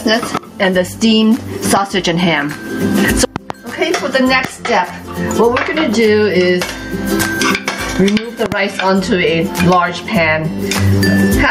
chestnuts, and the steamed sausage and ham. So, okay, for the next step, what we're gonna do is Remove the rice onto a large pan. Have